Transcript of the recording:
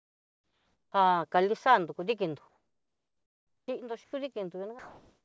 já kalixanró kudikinró chindo chin kudikinró nandó